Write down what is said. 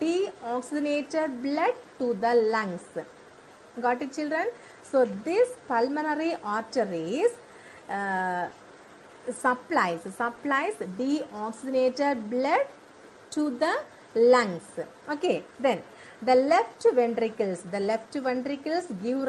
deoxygenated blood to the lungs. Got it children? So this pulmonary arteries uh, supplies, supplies deoxygenated blood to the lungs. Okay, then the left ventricles, the left ventricles give